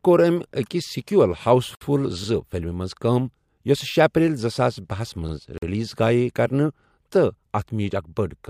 کوٚر ٲمۍ أکِس سیکوئل، ہاؤس فُل زٕ فِلمِہ منٛز کٲم، یوٚس شے اپریل زٕساس بہس منٛز ریلیز آیہ کرنہٕ تہٕ اَتھ میٖج اکھ بٔڈ